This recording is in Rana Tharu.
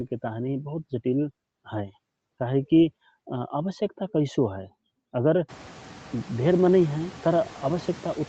ताहनी बहुत जटिल हए, कहे की आवश्यकता कैसो हए अगर धेर मनइ हए तर अवश्यक्ता उतनो